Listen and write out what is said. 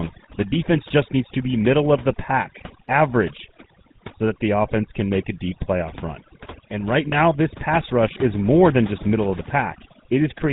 the defense just needs to be middle of the pack, average, so that the offense can make a deep playoff run. And right now, this pass rush is more than just middle of the pack, it is creating